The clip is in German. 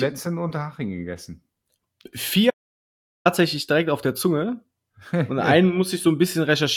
letzten Unterhaching gegessen. Vier tatsächlich direkt auf der Zunge. Und einen musste ich so ein bisschen recherchieren,